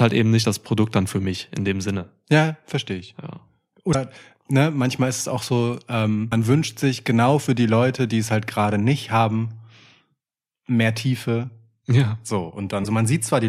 halt eben nicht das Produkt dann für mich in dem Sinne. Ja, verstehe ich. Ja. Oder ne, manchmal ist es auch so, ähm, man wünscht sich genau für die Leute, die es halt gerade nicht haben, mehr Tiefe. Ja. So, und dann, also man sieht zwar die